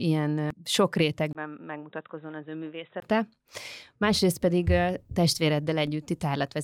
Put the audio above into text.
ilyen sok rétegben megmutatkozon az ő művészete. Másrészt pedig testvéreddel együtt titárlatvezetést